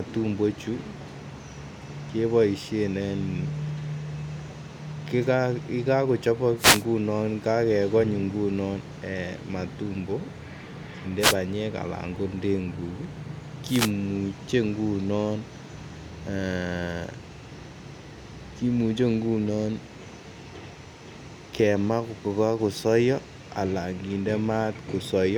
matumbo ichu kebaishen en akyekakochabak ingunon agegony ingunon matumbo agende banyek anan ko ndengukkimuche kimuche ngunon kemaa kokakosaya anan kende mat kosaya